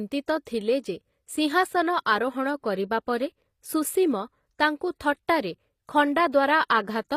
ଚିନ୍ତିତ ଥିଲେ ଯେ ସିଂହାସନ ଆରୋହଣ କରିବା ପରେ ସୁସୀମ ତାଙ୍କୁ ଥଟ୍ଟାରେ ଖଣ୍ଡା ଦ୍ୱାରା ଆଘାତ